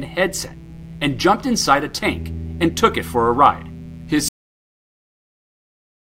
headset and jumped inside a tank and took it for a ride. His